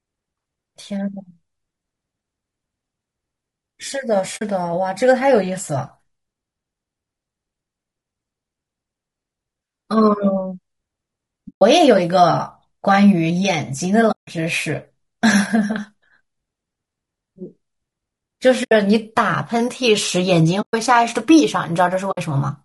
天呐，是的，是的，哇，这个太有意思了。嗯，我也有一个关于眼睛的冷知识，就是你打喷嚏时眼睛会下意识的闭上，你知道这是为什么吗？